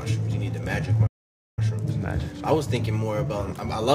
mushrooms. You need the magic mushrooms. magic. I was thinking more about. I love